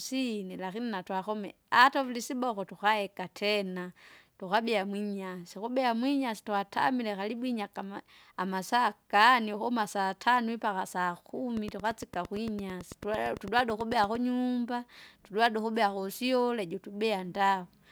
hamsini lakini natwakome, atauvili isiboko tukaheka tena tukabia mwinyase ukubea mwinyase twatamile karibu inyaka ama- amasa kani ukuma satano ipaka sakumi tukasika kwinyasi tule- tudwade ukubea kunyumba, tudwade ukubea kusyule jitubea ndavu,